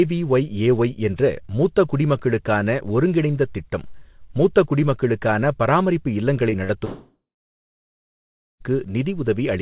AVYAY என்ற மூத்த குடிமக்களுக்கான ஒருங்கிணைந்த திட்டம், மூத்த குடிமக்களுக்கான பராமரிப்பு இல்லங்களை நடத்துவதற்கு நிதி உதவி